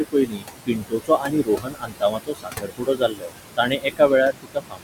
पयलीं पिंटोचो आनी रोहन आंतांवाचो साखरपुडो जाल्लो, ताणे एका वेळार तिका